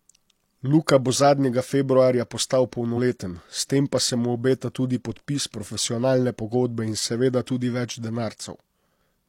Luka bo zadnjega februarja postal polnoleten, s tem pa se mu obeta tudi podpis profesionalne pogodbe in seveda tudi več denarcev.